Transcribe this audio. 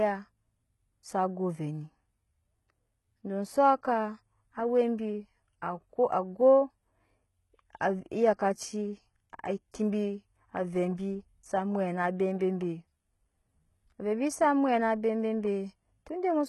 sa go ovɛ ni awɛ bi ako ago avɛ eyakaci eti bi avɛ bi sa met na abem bi bebe tunde mu